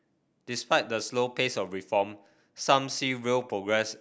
despite the slow pace of reform some see real progress